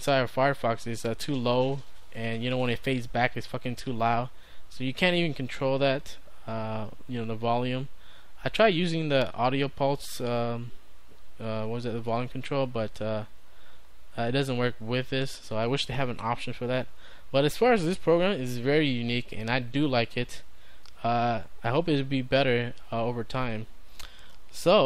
inside of Firefox is uh, too low and you know when it fades back it's fucking too loud so you can't even control that uh, you know the volume I tried using the audio pulse um, uh, was it the volume control but uh, uh, it doesn't work with this so I wish they have an option for that but as far as this program is very unique and I do like it uh, I hope it would be better over time so